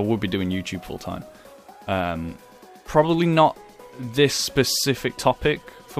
would be doing YouTube full time. Um, probably not this specific topic for